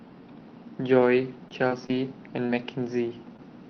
Joy Chelsy and Mackenzie